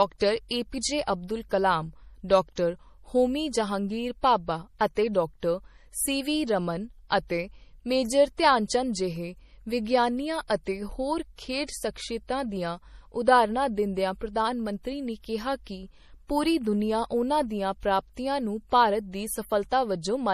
APJ. Abdul Kalam, ਡਾ. ਹੋਮੀ ਜਹਾਂਗੀਰ ਭਾਭਾ ਅਤੇ ਡਾ. ਸੀ.ਵੀ. ਰਮਨ ਅਤੇ ਮੇਜਰ ਧਿਆਨ ਚੰਦ ਜਿਹੇ ਵਿਗਿਆਨੀਆਂ ਅਤੇ ਹੋਰ ਖੇਡ ਸ਼ਖ਼ਸੀਅਤਾਂ ਦੀਆਂ ਉਦਾਹਰਣਾਂ ਦਿੰਦਿਆਂ ਪ੍ਰਧਾਨ ਮੰਤਰੀ ਨੇ ਕਿਹਾ ਕਿ ਪੂਰੀ ਦੁਨੀਆ ਉਨ੍ਹਾਂ ਦੀਆਂ ਪ੍ਰਾਪਤੀਆਂ ਨੂੰ ਭਾਰਤ ਦੀ ਸਫ਼ਲਤਾ ਵਜੋਂ